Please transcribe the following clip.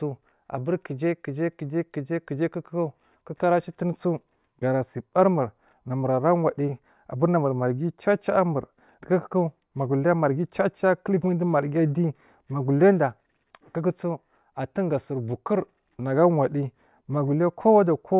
abir kujai kujai ru ku ara citinuwaso gara sibari mur nahur ara wadiyyi aburi na mur marghi ca ca rimur ku maga aluya marghi caca u vidu marghi adiyi magu aluya da kuku so atun ga suri buwo kur nagu a wadiyyi mo ga aluya kowa da kowa